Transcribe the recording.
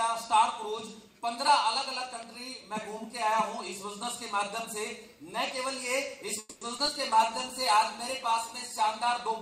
star cruise पंद्रह अलग अलग कंट्री मैं घूम के आया हूँ इस बिजनेस के माध्यम से न केवल ये इस बिजनेस के माध्यम से आज मेरे पास में शानदार दो